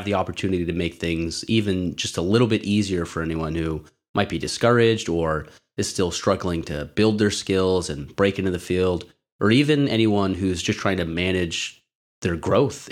the opportunity to make things even just a little bit easier for anyone who might be discouraged or is still struggling to build their skills and break into the field, or even anyone who's just trying to manage their growth